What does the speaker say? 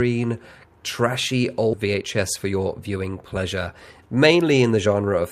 screen trashy old VHS for your viewing pleasure mainly in the genre of